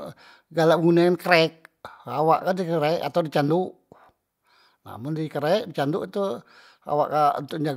galak ngunde krek awak kak di kerek ato di candok, nah men di kerek ape di candok tu awak kak untok jage